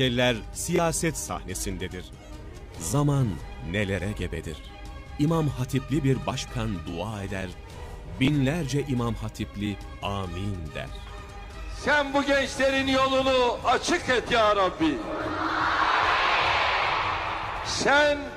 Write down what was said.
eller siyaset sahnesindedir. Zaman nelere gebedir. İmam Hatipli bir başkan dua eder, binlerce İmam Hatipli amin der. Sen bu gençlerin yolunu açık et ya Rabbi. Sen